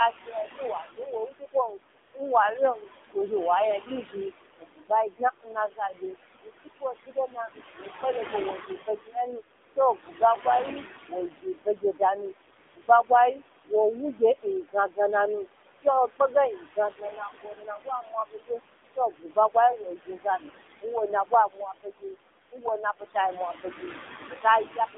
ta zhn wo zhn yangyi owawen wai wa yagye zhn n bugbai tu nza be ntigene wo kpelo ge wo zhn bege yanu so bu gba bwa yi wo zhn begedanu bugba bwai wo wu gye yiga gananu shuho kpe yingagana na bwayi mwabege wo zhi zanu nwona bwa mwa begye wo na pita mwa bege haya